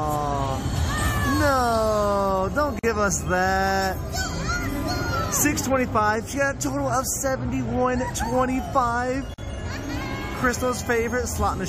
no, don't give us that. 625, she got a total of 7125. Crystal's favorite slot